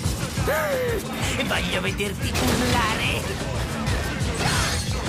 Ah, voglio vederti urlare!